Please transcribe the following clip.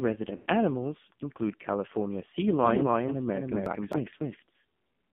resident animals include California sea lions and American black swifts.